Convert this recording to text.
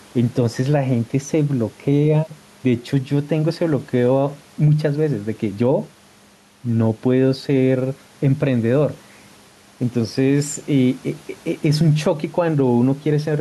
Entonces la gente se bloquea. De hecho, yo tengo ese bloqueo muchas veces de que yo no puedo ser emprendedor. Entonces, eh, e- e- e- es un choque cuando uno quiere ser